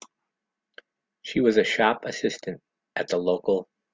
She was a shop assistant at the local